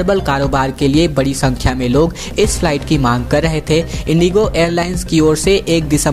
herbal कारोबार के लिए बड़ी संख्या में लोग इस फ्लाइट की मांग कर रहे थे इंडिगो एयरलाइंस की ओर से एक दिसंबर